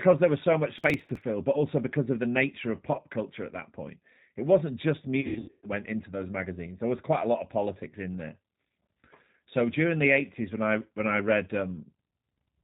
because there was so much space to fill, but also because of the nature of pop culture at that point it wasn't just music that went into those magazines. There was quite a lot of politics in there. So during the eighties, when I when I read um,